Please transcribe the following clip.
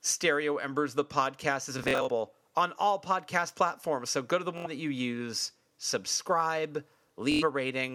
Stereo Embers, the podcast, is available on all podcast platforms. So go to the one that you use, subscribe, leave a rating,